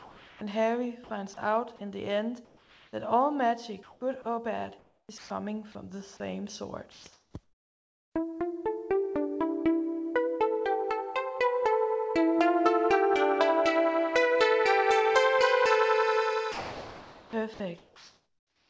and Harry finds out in the end that all magic, good or bad, is coming from the same source. Perfect.